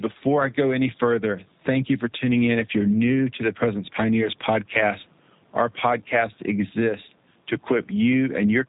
before I go any further, thank you for tuning in. If you're new to the Presence Pioneers podcast, our podcast exists to equip you and your